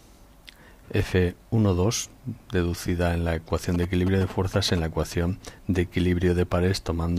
F12 deducida en la ecuación de equilibrio de fuerzas en la ecuación de equilibrio de pares tomando